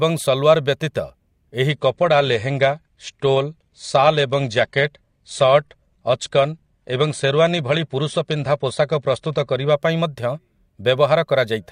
ଏବଂ ସଲ୍‌ୱାର୍ ବ୍ୟତୀତ ଏହି କପଡ଼ା ଲେହେଙ୍ଗା, ଷ୍ଟୋଲ୍, ଶାଲ୍ ଏବଂ ଜ୍ୟାକେଟ୍, ସର୍ଟ, ଅଚ୍‌କନ୍ ଏବଂ ଶେର୍‌ୱାନୀ ଭଳି ପୁରୁଷପିନ୍ଧା ପୋଷାକ ପ୍ରସ୍ତୁତ କରିବାପାଇଁ ମଧ୍ୟ ବ୍ୟବହାର କରାଯାଇଥାଏ